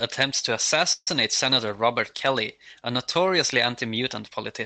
attempts to assassinate Senator Robert Kelly, a notoriously anti-mutant politician.